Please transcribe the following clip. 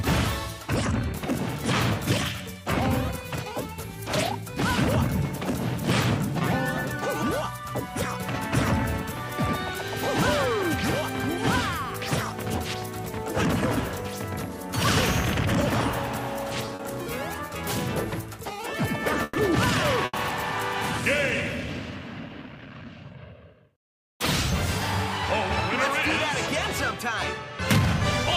Oh, Let's do that again sometime!